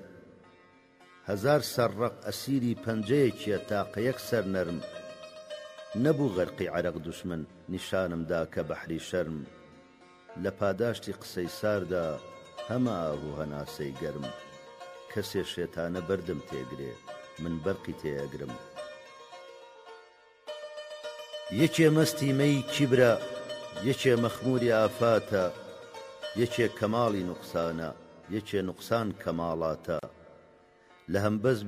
هزار سەرڕق ئەسیری پەنجەیەکیە تاقەیەک سەر نەرم نەبوو غەرقی عرەق دوشمن نیشانمدا کە بەحری شەرم لە پاداشتی قسەی ساردا هەمە ئاهوو هەناسەی گەرم کەسێ شێتانە بەردم تێگرێ من بەرقی تێگرم یەکێ مەستی مەی کیبرە یەکێ مەخموری ئافاتە یەکێک کەماڵی نوقسانە یەکێ نوقسان کەماڵاتە لە هەمبەزمی